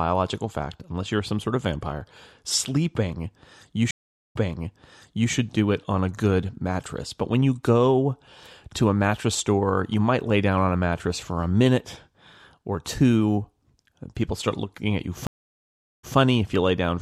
biological fact, unless you're some sort of vampire. Sleeping, you should do it on a good mattress. But when you go to a mattress store, you might lay down on a mattress for a minute or two People start looking at you funny if you lay down